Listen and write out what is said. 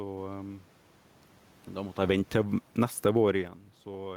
da måtte jeg vente til vm neste vår igjen, så